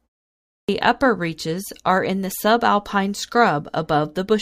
The upper reaches are in subalpine scrub above the